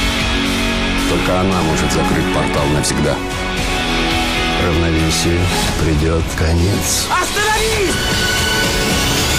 Только она может закрыть портал навсегда. Равновесию придет конец. Остановись!